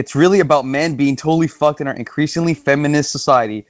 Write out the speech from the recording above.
It's really about men being totally fucked in our increasingly feminist society,